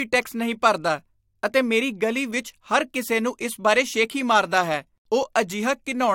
Tax ਨਹੀਂ ਭਰਦਾ ਅਤੇ ਮੇਰੀ ਗਲੀ ਵਿੱਚ ਹਰ ਕਿਸੇ ਨੂੰ ਇਸ ਬਾਰੇ ਸ਼ੇਖੀ ਮਾਰਦਾ ਹੈ। ਉਹ ਅਜਿਹਾ ਘਿਣਾਉਣਾ